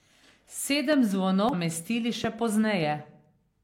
Sedem zvonov namestili še pozneje.